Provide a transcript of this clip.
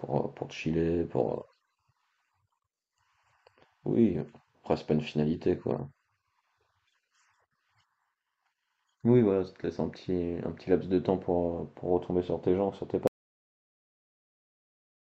pour, euh, pour te chiller, pour. Oui, après c'est pas une finalité quoi. Oui voilà, ça te laisse un petit, un petit laps de temps pour, euh, pour retomber sur tes jambes, sur tes pattes